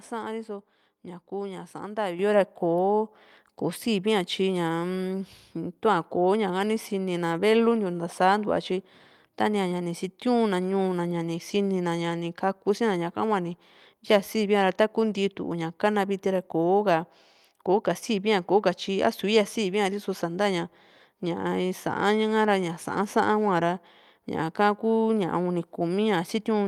saa riso ñaku ña Sa'an ntavi yora kò´o sivia tyi ñaa tua ko´ña ka ni sinina velu ntiu ntasantua tyi tania ñaa ni sitiuna ññu na ña ni sini na ña ni kaku siina ñaka hua ya sivi a´ra taku ntitu ña kana viti ra kò´o ka sivi a kò´o ka tyi asu ya sivi a so sa´nta ñaa Sa'an hará Sa'an saa huara ñaka ku´ña uni kumi a sitiun